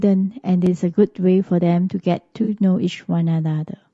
confident and is a good way for them to get to know is on other